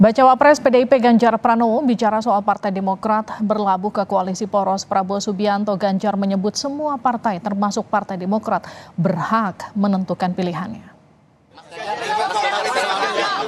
Bacawa Pres PDIP Ganjar Pranowo bicara soal Partai Demokrat berlabuh ke koalisi poros Prabowo Subianto. Ganjar menyebut semua partai termasuk Partai Demokrat berhak menentukan pilihannya.